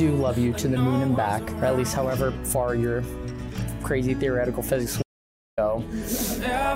do love you to the moon and back, or at least however far your crazy theoretical physics will go.